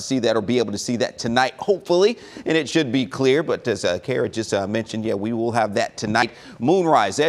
see that or be able to see that tonight, hopefully, and it should be clear. But as uh, Kara just uh, mentioned, yeah, we will have that tonight. Moonrise, as